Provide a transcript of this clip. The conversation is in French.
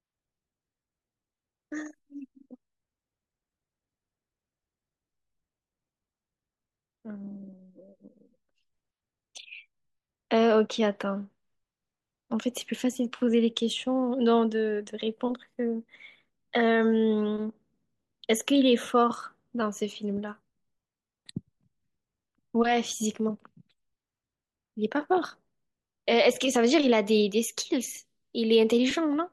Hmm. Euh, ok, attends. En fait, c'est plus facile de poser les questions, non, de, de répondre que... Euh, est-ce qu'il est fort dans ce film-là? Ouais, physiquement. Il est pas fort. Euh, est-ce que ça veut dire qu'il a des, des skills? Il est intelligent, non?